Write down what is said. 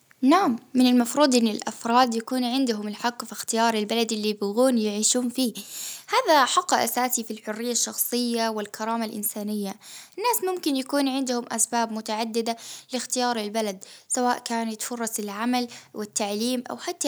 نعم من المفروض أن الأفراد يكون عندهم الحق في إختيار البلد اللي يبغون يعيشون فيه، هذا حق أساسي في الحرية الشخصية والكرامة الإنسانية، الناس ممكن يكون عندهم أسباب متعددة لإختيار البلد، سواء كانت فرص العمل والتعليم، أو حتى